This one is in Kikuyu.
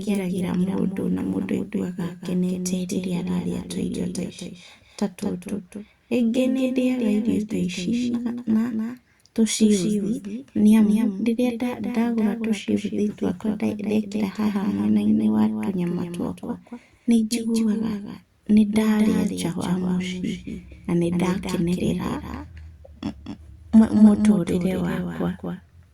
kĩgagĩra mũndũ na mũndũ aiguaga akenete rĩrĩa ararĩa tũirio ta ici, ta tũtũ. Rĩngĩ nĩ ndĩaga irio ta ici na tũcibuthi nĩamu rĩrĩa ndagũra tũcibuthi twakwa ndekĩra haha mwena-inĩ wa tũnyama twakwa nĩnjiguaga nĩ ndarĩa nja wa mũciĩ na nĩndakenerera mũtũrĩre wakwa.